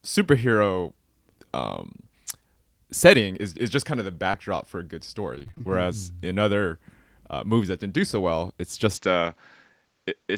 superhero um, setting is, is just kind of the backdrop for a good story. Mm-hmm. Whereas mm-hmm. in other uh, movies that didn't do so well, it's just a it, it's just